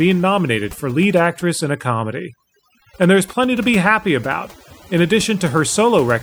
being nominated for lead actress in a comedy. And there's plenty to be happy about. In addition to her solo